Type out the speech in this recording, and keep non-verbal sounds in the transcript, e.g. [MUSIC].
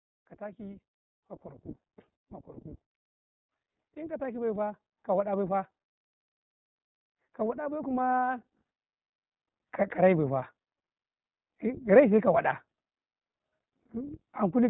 kataki muyi kwaraku, [NOISE] makwaraku, inka taki bay yee fa, ka wa ɗa bay kumaa, kakka rai bay faa, [HESITATION] rai sai ka wa ɗa [HESITATION] ankuni